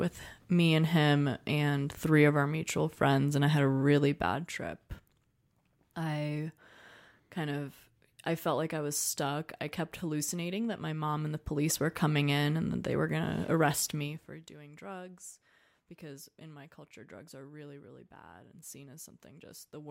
with me and him and three of our mutual friends, and I had a really bad trip. I kind of I felt like I was stuck. I kept hallucinating that my mom and the police were coming in and that they were going to arrest me for doing drugs because in my culture, drugs are really, really bad and seen as something just the